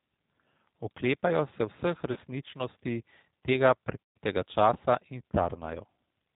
Oklepajo se vseh resničnosti tega prekletega časa in tarnajo.